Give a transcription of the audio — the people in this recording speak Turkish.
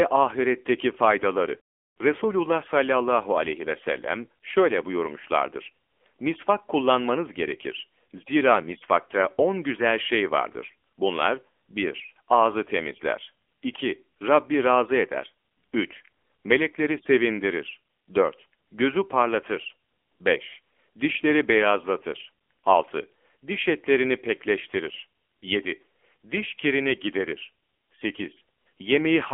ve ahiretteki faydaları. Resulullah sallallahu aleyhi ve sellem şöyle buyurmuşlardır. Misvak kullanmanız gerekir. Zira misvakta on güzel şey vardır. Bunlar 1. Ağzı temizler. 2. Rabbi razı eder. 3. Melekleri sevindirir. 4. Gözü parlatır. 5. Dişleri beyazlatır. 6. Diş etlerini pekleştirir. 7. Diş kirini giderir. 8 Yemeği